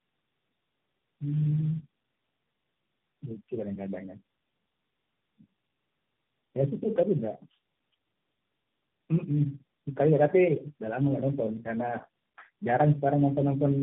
Hmm, lucu kadang-kadang ya. Saya sih suka juga. Mm-mm. Suka juga, tapi udah lama nggak nonton karena jarang sekarang nonton-nonton